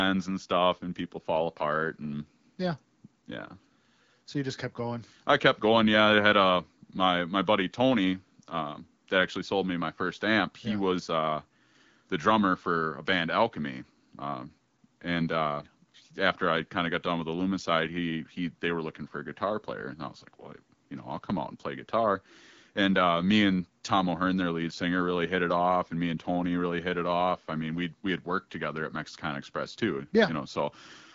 ends and stuff, and people fall apart, and yeah, yeah. So you just kept going. I kept going. Yeah, I had uh, my my buddy Tony uh, that actually sold me my first amp. He yeah. was uh, the drummer for a band Alchemy, um, and. Uh, yeah after I kind of got done with the Illumicide, he he they were looking for a guitar player, and I was like, well, you know, I'll come out and play guitar. And uh, me and Tom O'Hearn, their lead singer, really hit it off, and me and Tony really hit it off. I mean, we we had worked together at Mexican Express too. Yeah, you know, so